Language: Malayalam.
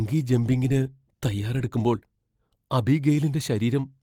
ബംഗീ ജംമ്പിങ്ങിന് തയ്യാറെടുക്കുമ്പോൾ അബിഗെയിലിന്റെ ശരീരം